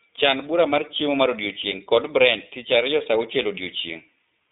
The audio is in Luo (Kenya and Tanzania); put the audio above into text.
Chan bura mar chiemomar odiechieng' kod Brent tich ariyo saa auchiel odiechieng'